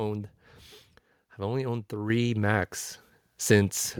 owned I've only owned three Macs since